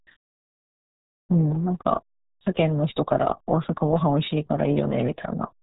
うん、なんか、世間の人から大阪ご飯美味しいからいいよね、みたいな、